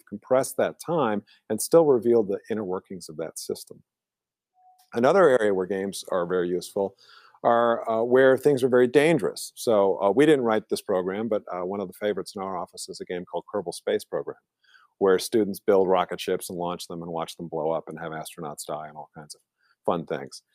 compressed that time and still revealed the inner workings of that system. Another area where games are very useful are uh, where things are very dangerous. So uh, we didn't write this program, but uh, one of the favorites in our office is a game called Kerbal Space Program, where students build rocket ships and launch them and watch them blow up and have astronauts die and all kinds of fun things.